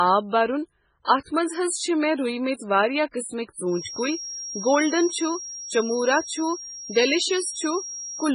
آب برُن اتھ منٛز حظ چھِ مےٚ رُیٚمٕتۍ واریاہ قسٕمٕکۍ ژوٗنٹھۍ کُلۍ گولڈن چھُ چموٗرا چھُ ڈلشس چھُ کُلوٗ